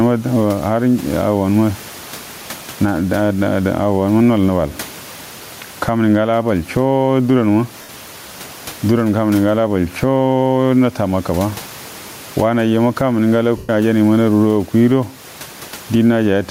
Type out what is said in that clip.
har agonma ndadu agon ma nol nəbal, kaməniengə al. abak co duranma, duram kaməniengə al. abakco nəta makəba wanayyuma kaməniengə al akui ajan yəman aru guəro akuiguəro die najay a